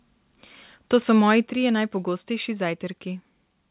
To so moji trije najpogostejši zajtrki.